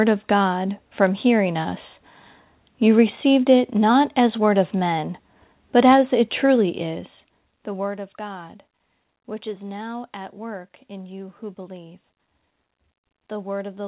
of God from hearing us, you received it not as word of men, but as it truly is, the word of God, which is now at work in you who believe. The word of the